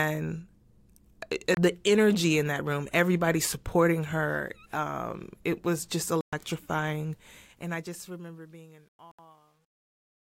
And uh, the energy in that room, everybody supporting her, um, it was just electrifying. And I just remember being in awe